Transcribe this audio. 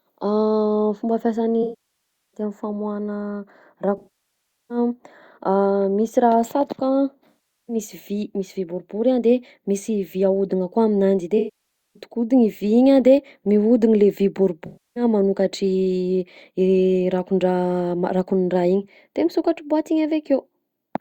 Fomba fiasan'ny amin'ny famoahana rakonà a: misy raha asatoka misy vy misy vy boribory a de misy vy ahodigna koa aminanjy de ahodinkondigna i vy igny a de mihodigna le vy boribory a manokatr'i rakon-draha ma- rakon'raha igny, de misokatra boaty igny avy akeo.